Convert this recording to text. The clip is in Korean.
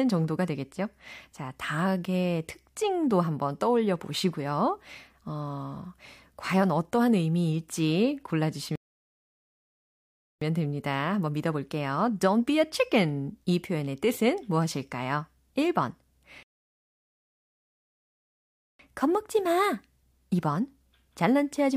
정도가 되겠죠? 자, 닭의 특징도 한번 떠올려 보시고요. 어, 과연 어떠한 의미일지 골라주시면 됩니다. 한번 믿어볼게요. Don't be a chicken. 이 표현의 뜻은 무엇일까요? 1번. 겁먹지 마. 2번. 잘난 체 하지